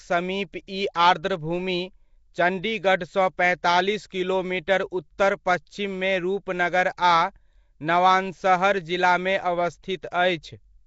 समीप ई आर्द्रभूमि, चंडीगढ़ सँ पैंतालीस किलोमीटर उत्तर पच्हिममे रूपनगर आ नवांशहर जिलामे अवस्थित अछि।